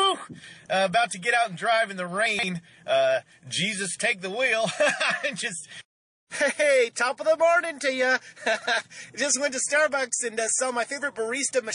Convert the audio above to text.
Woo! Uh, about to get out and drive in the rain. Uh, Jesus, take the wheel. just. Hey, top of the morning to you. just went to Starbucks and uh, saw my favorite barista,